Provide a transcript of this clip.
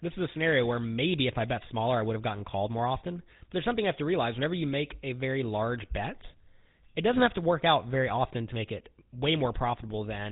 this is a scenario where maybe if I bet smaller, I would have gotten called more often. But there's something I have to realize whenever you make a very large bet, it doesn't have to work out very often to make it way more profitable than